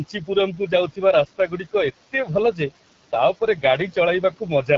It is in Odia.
କାଞ୍ଚିପୁରମକୁ ଯାଉଥିବା ରାସ୍ତାଗୁଡ଼ିକ ଏତେ ଭଲ ଯେ ତା' ଉପରେ ଗାଡ଼ି ଚଲାଇବାକୁ ମଜା